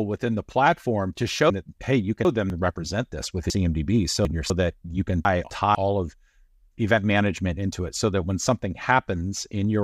within the platform to show them that hey you can represent this within your cmdb so that you can tie all of event management into it so that when something happens in your